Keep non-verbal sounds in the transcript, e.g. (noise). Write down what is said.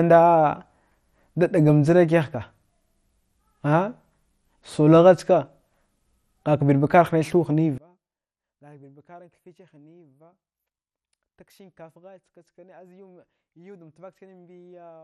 ndandaa daɗgam jra kihka (hesitation) solagha ska ngaka birbagakar hnin thu hniva ngaka birbakaran kfichi hniva tagsinkafgha ska chkina ayau yaudamtavak chkane mbiyau